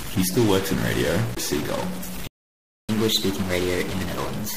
He still works in radio, Seagull, English speaking radio in the Netherlands.